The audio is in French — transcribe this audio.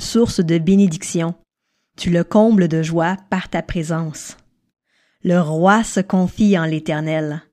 source de bénédiction. Tu le combles de joie par ta présence. Le roi se confie en l'Éternel